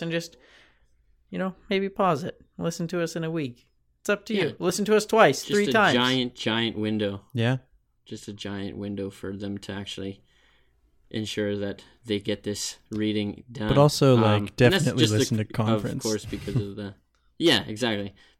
Just you know, maybe pause it, listen to us in a week, it's up to yeah. you. Listen to us twice, Just three a times. Giant, giant window. Yeah. Just a giant window for them to actually ensure that they get this reading done. But also, um, like, um, definitely listen to conference, of course, because of the. Yeah, exactly.